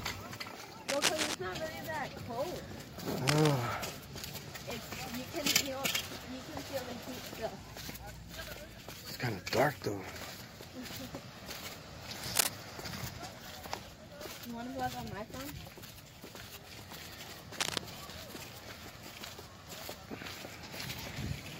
Well, because it's not really that cold. Oh. It's, you can feel you can feel the heat still. It's kind of dark though. you want to vlog on my phone?